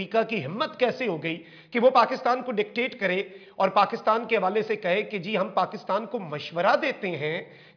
America की हिम्मत कैसे हो गई कि वो पाकिस्तान को डिक्टेट करे और पाकिस्तान के हवाले से कहे कि जी हम पाकिस्तान को मशवरा देते हैं